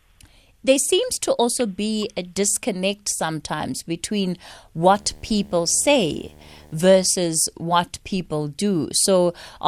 there seems to also be a disconnect sometimes between what people say versus what people do. So